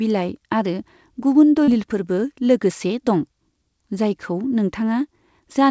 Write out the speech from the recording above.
बिलाइ, आरो गुबुन दलिलफोरबो लोगोसे दं, जायखो नोंथाङा जानो